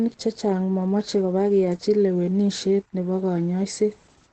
chechang momoche koba keyochi lewenishet nebo konyoiset.